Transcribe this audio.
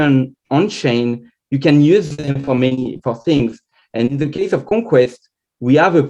on chain, you can use them for many for things. And in the case of Conquest, we have a